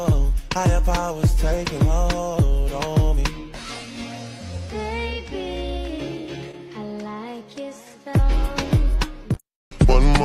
go Higher powers taking hold on me Baby, I like One